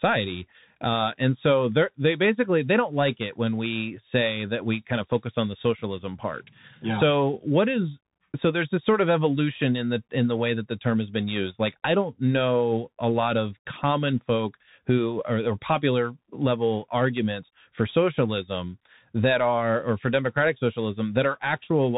society uh, and so they they basically they don't like it when we say that we kind of focus on the socialism part yeah. so what is so there's this sort of evolution in the in the way that the term has been used like i don't know a lot of common folk who are or popular level arguments for socialism that are or for democratic socialism that are actual